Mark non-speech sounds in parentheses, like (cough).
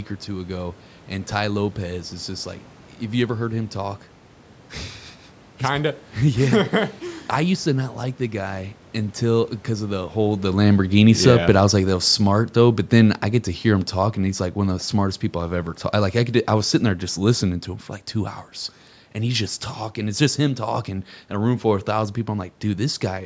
or two ago, and Tai Lopez is just like, have you ever heard him talk? (laughs) Kinda. (laughs) yeah. (laughs) I used to not like the guy until because of the whole the Lamborghini stuff. Yeah. But I was like, that was smart though. But then I get to hear him talk, and he's like one of the smartest people I've ever talked. Like I could, I was sitting there just listening to him for like two hours, and he's just talking. It's just him talking in a room full of a thousand people. I'm like, dude, this guy